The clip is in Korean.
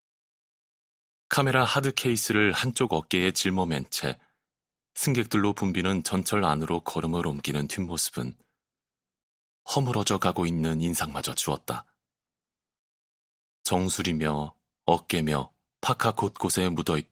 카메라 하드 케이스를 한쪽 어깨에 짊어맨 채 승객들로 붐비는 전철 안으로 걸음을 옮기는 뒷모습은 허물어져 가고 있는 인상마저 주었다. 정수리며 어깨며 파카 곳곳에 묻어있던